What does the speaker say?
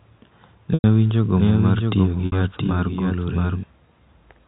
Ne awinjo gombo mar tiyo gi yath mar golo rem.